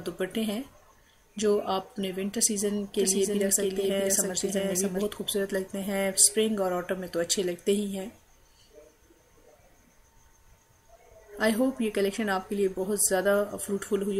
दुपट्टे हैं जो आप अपने विंटर सीज़न के लिए भी रख सकते हैं समर सीज़न में भी बहुत खूबसूरत लगते हैं स्प्रिंग और ऑटम में तो अच्छे लगते ही हैं आई होप ये कलेक्शन आपके लिए बहुत ज़्यादा फ्रूटफुल हुई